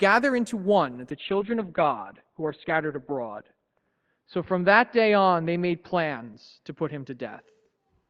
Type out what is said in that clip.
gather into one the children of God who are scattered abroad. So from that day on, they made plans to put him to death.